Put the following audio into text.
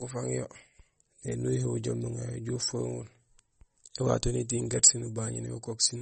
ufaaŋ yo; néni uyuhohul bujoom nuŋa yo ujoow ufaŋul; éwato nétiiŋ garsee nubañénul yo ukook sundo,